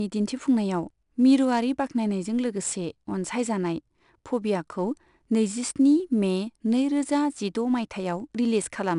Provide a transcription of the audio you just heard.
दिन्थिफुंनायाव मिरुआरि बाख्नायनायजों लोगोसे अनसायजानाय फ'बियाखौ नैजिस्नि मे नैरोजा जिद' माइथायाव रिलिज खालामो।